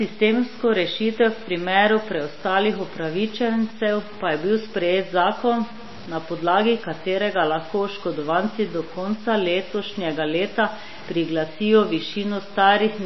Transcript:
sistemsko rešitev v primeru preostalih upravičencev pa je bil sprejet zakon, na podlagi katerega lahko oškodovanci do konca letošnjega leta priglasijo višino starih